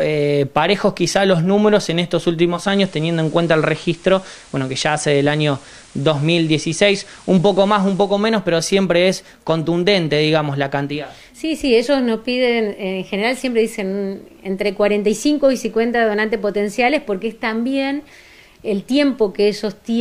eh, parejos quizá los números en estos últimos años, teniendo en cuenta el registro, bueno, que ya hace del año 2016, un poco más, un poco menos, pero siempre es contundente, digamos, la cantidad. Sí, sí, ellos nos piden, en general siempre dicen entre 45 y 50 donantes potenciales porque es también el tiempo que ellos